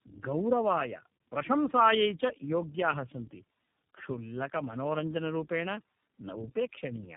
गौरवाय प्रशंसायै च योग्याः सन्ति, क्षुल्लकमनोरञ्जनरूपेण न उपेक्षणीयाः।